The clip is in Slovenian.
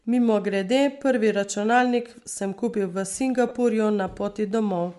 Mimogrede, prvi računalnik sem kupil v Singapurju, na poti domov.